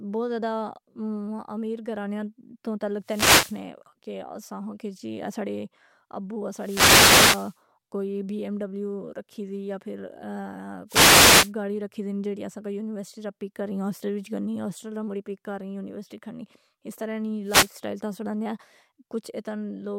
بہت زیادہ امیر گھرانیاں توں تعلق تنیہاں رکھنے کہ اساں کہ جی اساڈے اببو اساڈی گلا کوئی بی ایم ڈبلیو رکھی دی یا پھر کوئی وی ایٹ گاڑی رکھی دی جیڑی اساں بئ یونیورسٹی تاں پک کرنی ہوسٹل وچ گنی ہوسٹل نہ موڑی پک کرنی یونیورسٹی کھڑنی۔ اس طرح نی لائف سٹائل تہ اساڑی نیا کچھ اتن لوگ